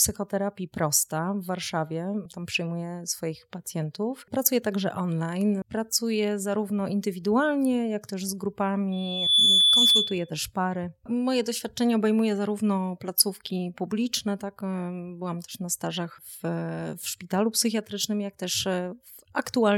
Psychoterapii Prosta w Warszawie. Tam przyjmuję swoich pacjentów. Pracuję także online. Pracuję zarówno indywidualnie, jak też z grupami. Konsultuję też pary. Moje doświadczenie obejmuje zarówno placówki publiczne, tak, byłam też na stażach w, w szpitalu psychiatrycznym, jak też e, aktualnie